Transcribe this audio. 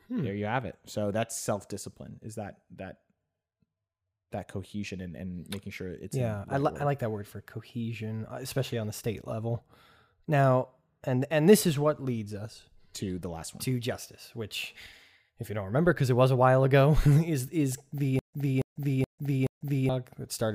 hmm. there you have it. So that's self discipline. Is that that that cohesion and, and making sure it's yeah I, li- I like that word for cohesion uh, especially on the state level now and and this is what leads us to the last one to justice which if you don't remember because it was a while ago is is the that started